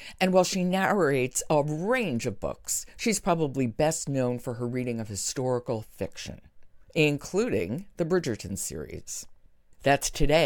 and while she narrates a range of books, she's probably best known for her reading of historical fiction, including the Bridgerton series. That's today,